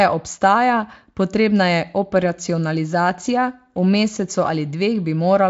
obstaja, potrebna je operacionalizacija, v mesecu ali dveh bi morala